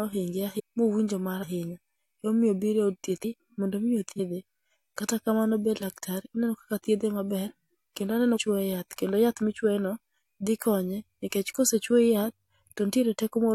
nohinge mowinjo marach ahinya. Emomiyo obiro e od thieth mondo mi othiedhe. Kata kamano be laktar ineno kaka thiedhe maber, kendo aneno ochwoye yath. Kendo yath mochwoye no dhi konye, nekech kosechwoyi yath, to nitiere teko moro